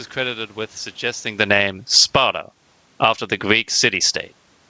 is credited with suggesting the name "Sparta", after the Greek city-state.